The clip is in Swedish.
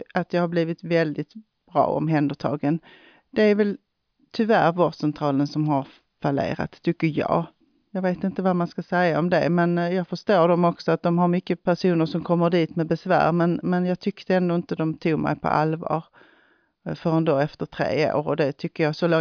att jag har blivit väldigt bra omhändertagen. Det är väl tyvärr vårdcentralen som har fallerat, tycker jag. Jag vet inte vad man ska säga om det, men eh, jag förstår dem också att de har mycket personer som kommer dit med besvär, men, men jag tyckte ändå inte de tog mig på allvar. Eh, förrän då efter tre år. Och det tycker jag, så lång,